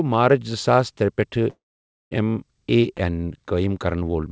مارٕچ زٕساس ترے پٮ۪ٹھٕ ایم اے این قٲیِم کرَن وول